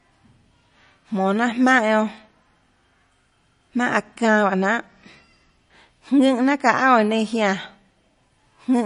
iãchíà jnanhà søã iãchíà jnanhà